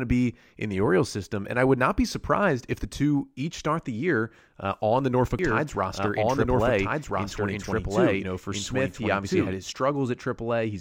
to be in the Orioles system. And I would not be surprised if the two each start the year uh, on the Norfolk Tides roster in AAA in 2022. You know, for Smith, he obviously had his struggles at AAA. He's